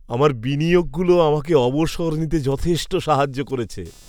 আমার বিনিয়োগগুলো আমাকে অবসর নিতে যথেষ্ট সাহায্য করেছে।